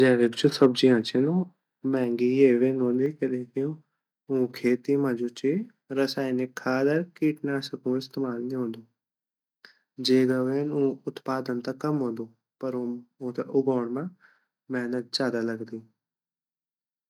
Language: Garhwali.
जैविक जु सब्जियाँ जु छिन उ महँगी ये वेन वोन्दि किलेकी ऊ खीती मा जु ची रासायनिक खाद अर कीटनाशकों इस्तेमाल नि वोंदु जेगा वेन उँगु उत्पादन ता कम वोंदु पर उते उगाोड मा मेहनत ज़्यादा लगदी